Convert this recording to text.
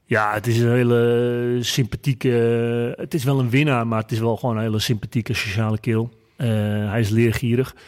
Ja, het is een hele sympathieke. Het is wel een winnaar, maar het is wel gewoon een hele sympathieke sociale keel. hij is leergierig,